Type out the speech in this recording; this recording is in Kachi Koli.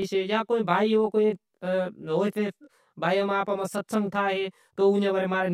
ٹیوننگ